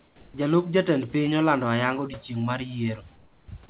Jalup jatend piny olando ayanga odioching mar yiero